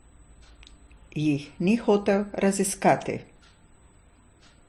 Jih ni hotel raziskati.